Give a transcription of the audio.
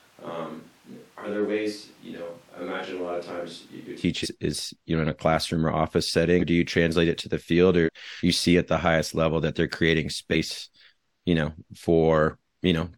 um, are there ways you know imagine a lot of times your teaching is you know in a classroom or office setting do you translate it to the field or you see at the highest level that they're creating space you know for you know